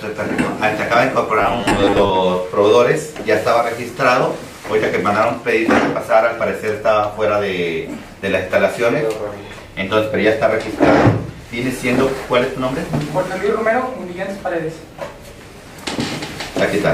perfecto, ah, Se acaba de incorporar uno de los proveedores, ya estaba registrado. Ahorita que mandaron pedido de pasar, al parecer estaba fuera de, de las instalaciones. Entonces, pero ya está registrado. Viene siendo, ¿cuál es tu nombre? Jorge Luis Romero, Miguel Paredes. Aquí está,